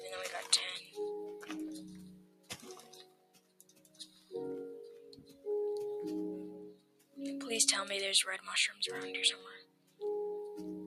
even though we got 10. Please tell me there's red mushrooms around here somewhere.